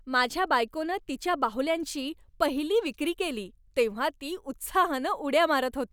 माझ्या बायकोनं तिच्या बाहुल्यांची पहिली विक्री केली तेव्हा ती उत्साहानं उड्या मारत